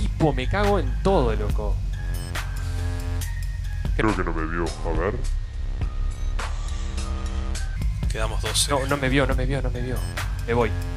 tipo, me cago en todo, loco. Creo que no me vio, a ver. Quedamos 12. Eh. No, no me vio, no me vio, no me vio. Me voy.